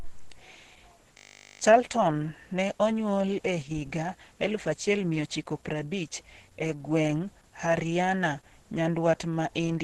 Charlton ne onyuol e higa 1950 e gweng' Haryana, nyanduat ma India.